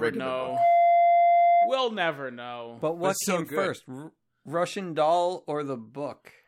know. Book. We'll never know. But what That's came so first, R- Russian Doll or the book?